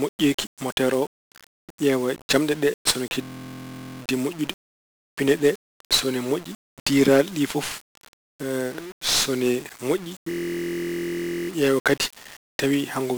moƴƴeeki moteer oo. Mi ƴeewa jamɗe ɗe so ina keddi moƴƴude, pine ɗe, so ine moƴƴi. Diiraali ɗi fof so ine moƴƴi. Mi ƴeewa kadi so ngo